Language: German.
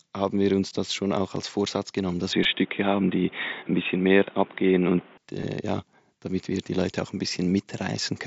haben wir uns das schon auch als Vorsatz genommen, dass wir Stücke haben, die ein bisschen mehr abgehen und äh, ja, damit wir die Leute auch ein bisschen mitreißen